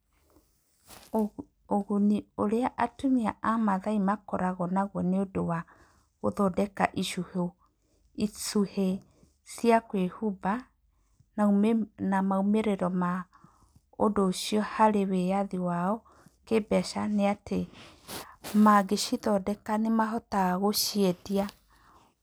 Ũguni ũrĩa atumia a Maathai makoragwo naguo nĩ ũndũ wa gũthondeka icũhĩ cia kwĩhumba na moimĩrĩroo mao harĩ wĩyathi kĩĩmbeca nĩ atĩ mangĩcithondeka nĩ mahotaga gũciendia